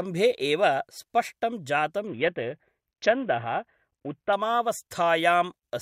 आरम्भे एव स्पष्टं जातं यत् चन्दः उत्तमावस्थायाम्